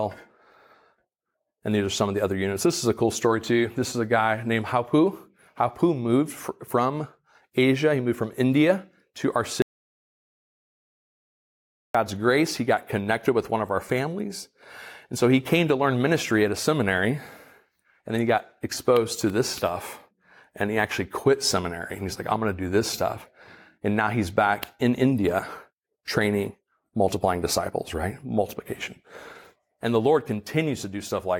And these are some of the other units. This is a cool story too. This is a guy named Haupu. Apu moved fr- from Asia, he moved from India to our city God's grace, he got connected with one of our families. And so he came to learn ministry at a seminary, and then he got exposed to this stuff, and he actually quit seminary. And he's like, I'm going to do this stuff. And now he's back in India training, multiplying disciples, right? Multiplication. And the Lord continues to do stuff like